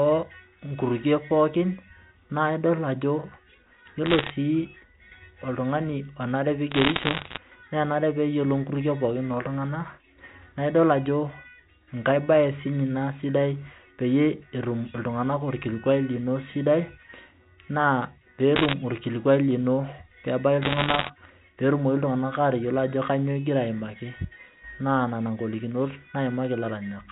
nikutumie pookin naa oltungani onare pee igerisho. enare pee eyiolou inkutukie pookin oltunganak. naa idol ajo enkae bae ina sidai peyie etum iltunganak orkilikuai lino sidai. naa peetum olkiluai lino ebaiki iltunganak peyielou iltunganak entoki nigira aaimaki.